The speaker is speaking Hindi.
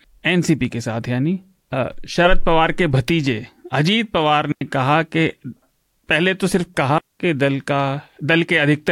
एनसीपी के साथ यानी शरद पवार के भतीजे अजीत पवार ने कहा कि पहले तो सिर्फ कहा कि दल का दल के अधिकतर